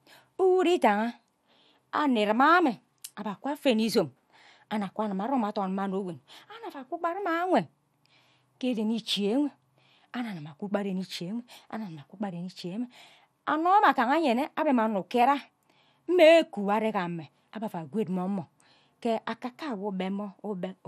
uru idangha anno uru mme ame aba kwa fene izom anno kwo agima arom athon mme arowan annuk ava akukpa arema enwe ke ren ichi enwe annuk amuk agima aku kpa ren ichi enwe annuk agima aku kpa ren ichi enwe anno mbe agaha nne mme agaha anno uket rah mme eku nwo are gha mme abe ava akuad mma awo ke akaka anyo ukpe ukpe